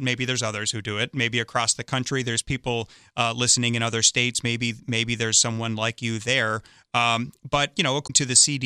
Maybe there's others who do it. Maybe across the country, there's people uh, listening in other states. Maybe maybe there's someone like you there. Um, but you know, to the